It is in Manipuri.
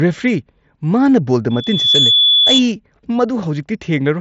ꯔꯦꯐ꯭ꯔꯤ, ꯃꯥꯅ ꯕꯣꯜꯗ ꯃꯇꯤꯟ ꯁꯤꯠꯆꯜꯂꯦ꯫ ꯑꯩ ꯃꯗꯨ ꯍꯧꯖꯤꯛꯇꯤ ꯊꯦꯡꯂꯔꯣꯏ